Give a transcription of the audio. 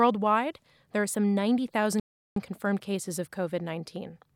Worldwide, there are some 90,000 confirmed cases of COVID 19.